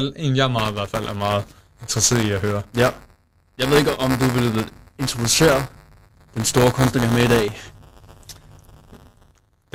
en, jeg meget, i hvert fald er meget interesseret i at høre. Ja. Jeg ved ikke, om du vil introducere den store kunstner, vi har med i dag.